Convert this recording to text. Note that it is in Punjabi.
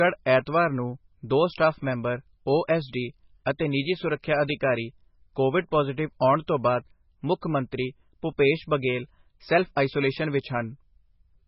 ਐਤਵਾਰ ਨੂੰ ਦੋ staff member O S D ਅਤੇ ਨਿਜੀ ਸੁਰੱਖਿਆ ਅਧਿਕਾਰੀ ਕੋਵਿਡ ਪੌਜ਼ਿਟਿਵ ਆਉਣ ਤੋਂ ਬਾਅਦ ਮੁੱਖ ਮੰਤਰੀ ਭੁਪੇਸ਼ ਬਘੇਲ ਸੈਲਫ਼ ਆਈਸੋਲੇਸ਼ਨ ਵਿੱਚ ਹਨ।